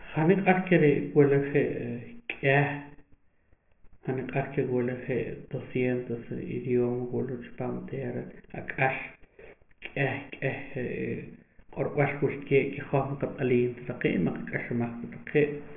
Han niq'ar ke re' wula je' k'eh han niq'ar ke wula je' doscientos re' idiooma wula pan oteera ak'al k'eh k'eh re'ee q'orb'al wilkee' ke hoj ma qat'aliim ta taqee' y ma qak'axamaj ta taee'